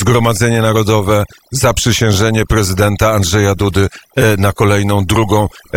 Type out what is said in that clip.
Zgromadzenie Narodowe, zaprzysiężenie prezydenta Andrzeja Dudy na kolejną, drugą